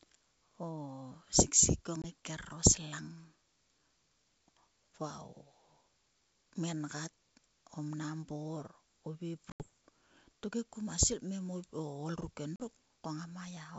o siksik. ongiaker o slang o mengat, o mnambpr tokhe kuma svil kmem o ol ruk endruk ngama ya